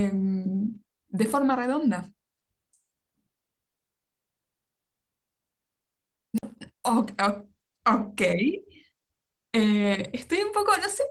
em, de forma redonda. No, o- o- ok. Eh, estoy un poco, no sé